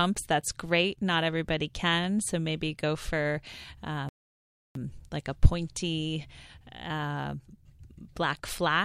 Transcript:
pumps, that's great. Not everybody can. So maybe go for um, like a pointy uh, black flat.